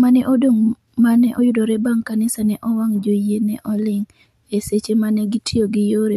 ma ne odong’ ma ne oyudre bang’ kanisa ne owang’ Joyie ne oling’, e seche ma ne gitiyo gi yore